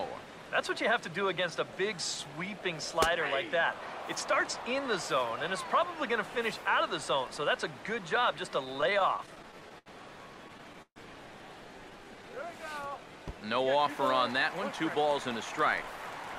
That's what you have to do against a big sweeping slider like that. It starts in the zone and it's probably going to finish out of the zone, so that's a good job just to lay off. No offer on that one. Two balls and a strike.